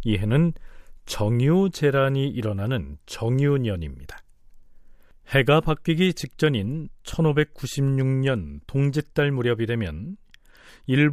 이 해는 정유재란이 일어나는 정유년입니다. 해가 바뀌기 직전인 1596년 동짓달 무렵이 되면 일본의